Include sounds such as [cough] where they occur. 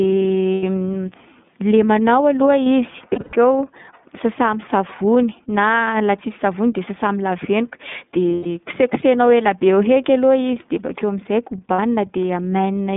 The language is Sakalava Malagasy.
de [hesitation] lemanao aloha izy. De bakeo, sasà am'savony na laha tsisy savony de sasà am'lavenoka. De kosekosehinao elabe eo heky aloha izy de bakeo am’zay kobanina de amainina